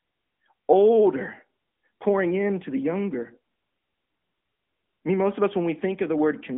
Older, pouring into the younger. I mean, most of us, when we think of the word